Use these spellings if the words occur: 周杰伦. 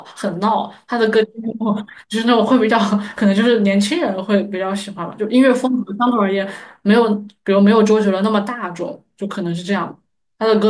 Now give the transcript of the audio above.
很闹，他的歌就是那种就是那种会比较可能就是年轻人会比较喜欢吧，就音乐风格相对而言没有比如没有周杰伦那么大众，就可能是这样，他的歌